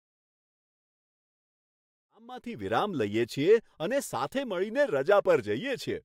સારું લાગે છે જ્યારે અમે કામમાંથી વિરામ લઈએ છીએ અને સાથે મળીને રજા પર જઈએ છીએ.